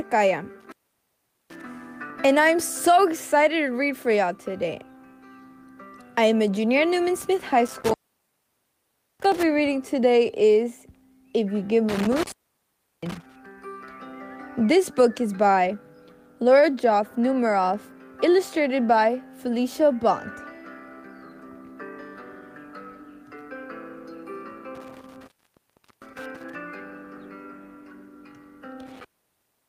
Arcaya. And I'm so excited to read for y'all today. I am a junior at Newman Smith High be reading today is If You Give This book is by Laura Joffe Numeroff, illustrated by Felicia Bond.